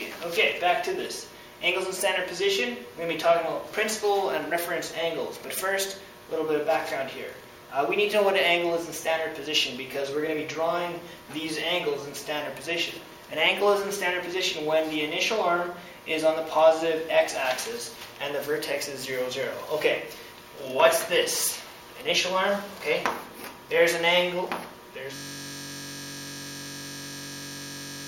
okay, back to this. Angles in standard position, we're going to be talking about principal and reference angles, but first, a little bit of background here. Uh, we need to know what an angle is in standard position because we're going to be drawing these angles in standard position. An angle is in standard position when the initial arm is on the positive x-axis and the vertex is 0, 0. Okay, what's this? Initial arm, okay, there's an angle, there's